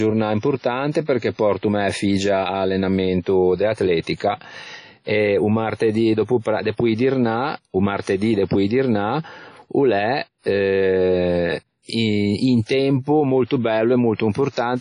giornâ importante perché pòrto mæ figgia à allenamento de atletica e o martedì dòppo depoîdirnâ, o martedì depoîdirnâ, o l'é eh un tempo molto bello e molto importante